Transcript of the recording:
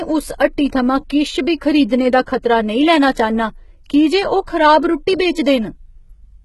उस हट्टी थमां किश बी खरीदने दा खतरा नेईं लैना चाह्न्नां की जे ओह् खराब रुट्टी बेचदे न।